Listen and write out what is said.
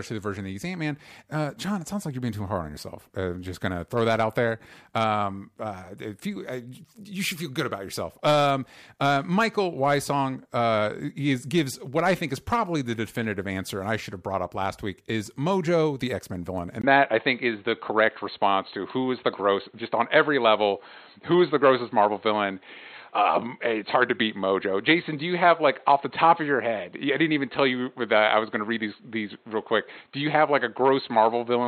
especially the version that eats Ant Man. Uh, John, it sounds like you're being too hard on yourself. I'm uh, just going to throw that out there. Um, if you, you should feel good about yourself. Um, Michael Wysong is, gives what I think is probably the definitive answer, and I should have brought up last week is Mojo, the X Men villain, and that I think is the correct response to who is the gross, just on every level, who is the grossest Marvel villain. Um, it's hard to beat Mojo. Jason, do you have like off the top of your head? I didn't even tell you that I was going to read these these real quick. Do you have like a gross Marvel villain